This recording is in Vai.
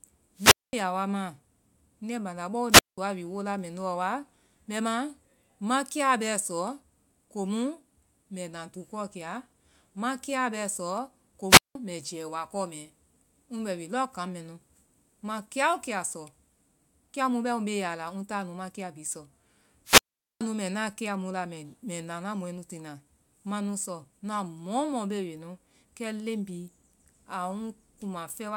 wi a wa maa, niyɛ banda bɔo woi toa wola mɛɛ nu lɔ wa bɛimaa ŋma kiyaa bɛe sɔ komu ŋbɛ na dukɔɔ kiya, ŋma kiyaa bɛɛ sɔ komu mbɛ jɛɛ wakɔɔ mɛɛ, ŋ bɛ wi lɔɔ kaŋ mɛnu ŋma kiya oo kiya sɔ. Kiya mu bɛɛ ŋ beeya a la, ŋma kiya bhii sɔ, nu mbɛ na ŋna mɔɛ nu tina ŋma kiya bhii sɔ. ŋna mɔomɔɔ bee wi nu kaŋ bhii, aa ŋ kuma fɛɛ